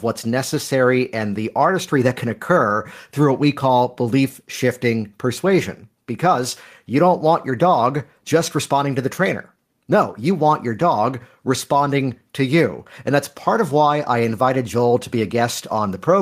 what's necessary and the artistry that can occur through what we call belief shifting persuasion because you don't want your dog just responding to the trainer. No, you want your dog responding to you. And that's part of why I invited Joel to be a guest on the